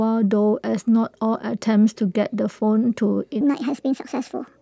while though as not all attempts to get the phone to ignite has been successful